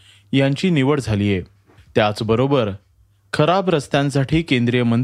यांची निवड झाली आहे त्याचबरोबर खराब रस्त्यांसाठी केंद्रीय